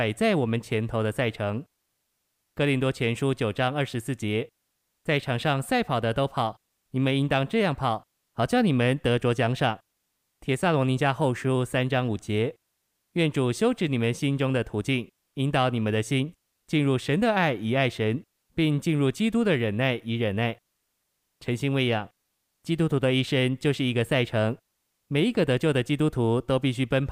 摆在我们前头的赛程。哥林多前书九章二十四节：在场上赛跑的都跑，你们应当这样跑，好叫你们得着奖赏。铁萨罗尼迦后书三章五节，愿主修治你们心中的途径，引导你们的心进入神的爱以爱神，并进入基督的忍耐以忍耐。诚心喂养基督徒的一生就是一个赛程，每一个得救的基督徒都必须奔